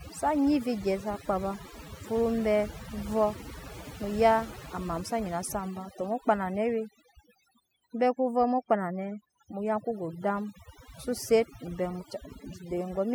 za nyi ovighe sa kpa ba futobai vo muy amam sa nyina sam ba to mu kpa na nɛ we obai ku vɔɔ mu kpa na nɛ mu kugo odam musu set no bɛm mu ca dege gɔɔ